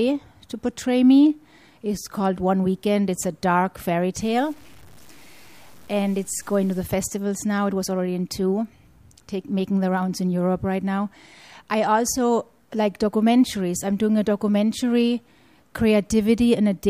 to portray me. It's called One Weekend. It's a dark fairy tale. And it's going to the festivals now. It was already in two, take, making the rounds in Europe right now. I also like documentaries. I'm doing a documentary creativity and